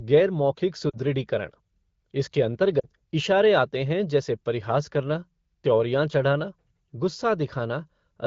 गैर मौखिक सुदृढ़ीकरण इसके अंतर्गत इशारे आते हैं जैसे परिहास करना, त्यौरियां चढ़ाना, गुस्सा दिखाना,